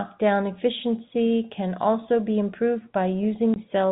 knockdown efficiency can also be improved by using cell